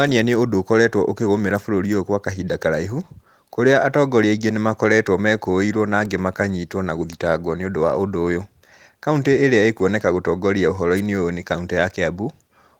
nĩ ũndũ ũkoretwo ũkĩgũmĩra bũrũri ũyũ gwa kahinda karaihu, kũrĩa atongoria aingĩ nĩmakoretwo mekũĩirwo na angĩ makanyitwo na gũthitangwo nĩ ũndũ wa ũndũ ũyũ. Kauntĩ ĩrĩa ĩkuoneka gũtongoria ũhoro-inĩ ũyũ nĩ kaũntĩ ya Kĩambu,